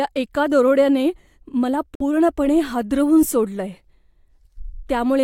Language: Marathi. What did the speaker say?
या एका दरोड्याने मला पूर्णपणे हादरवून सोडलंय, त्यामुळे